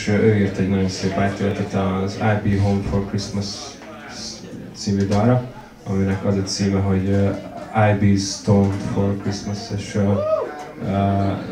ő írt egy nagyon szép átéletet az I'll Be Home for Christmas című dalra, aminek az a címe, hogy I'll Be Stone for Christmas, és uh,